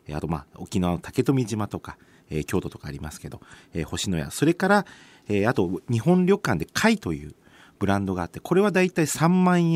あとまあ沖縄の竹富島とか、えー、京都とかありますけど、え星野屋それから、えあと日本旅館で貝というブランドがあってこれはだいたい3万